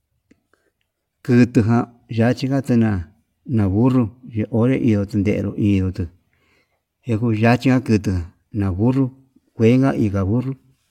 kutu ján yachiján tena'a, na'a burro onre iho tunedo no indo tuu yekuu yachi ján kutuu na burro kuenka inka burro.